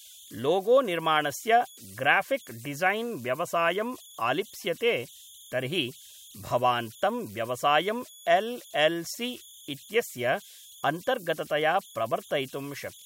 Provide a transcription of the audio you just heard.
लोगोनिर्माणस्य graphic design व्यवसायम् आलिप्स्यते तर्हि भवान् तं व्यवसायम् एल् एल् सि इत्यस्य अन्तर्गततया प्रवर्तयितुं शक्नोति।